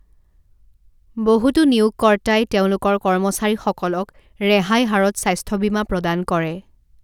বহুতো নিয়োগকৰ্তাই তেওঁলোকৰ কৰ্মচাৰীসকলক ৰেহাই হাৰত স্বাস্থ্য বীমা প্ৰদান কৰে।